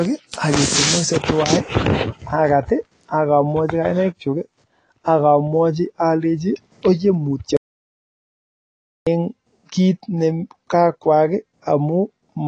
tuwai akat ii akamwachii kainaik chuk ii akalechii mutyo eng tigitit nemainyoru